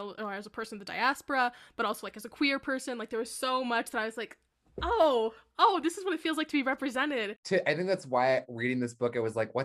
or as a person in the diaspora, but also like as a queer person. Like there was so much that I was like, oh oh this is what it feels like to be represented to, i think that's why reading this book it was like what's